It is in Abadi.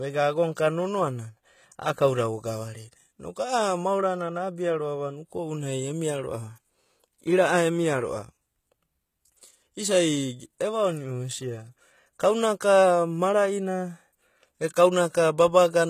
vega agon ka nonoa nanai a'a kauda vogavarida. Inoku a'a maorana a'abia ro'ava inoku uko'unai emia ro'ava, ira'a emia ro'ava. Isa'i evaono'u esia kauna ka mara'ina e kauna ka babagana